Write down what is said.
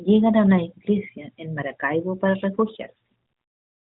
llegan a una iglesia en Maracaibo para refugiarse.